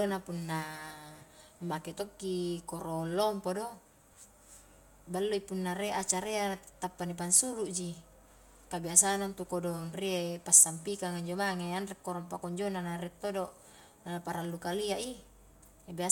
punna make tokki korong lompo do, ballo punna rie acarayya tappa ni pansulu ji, ka biasana intu kodong rie passiampikang a injo mange anre korong pakunjona, na rie todo' na-na parallu kalia i, biasa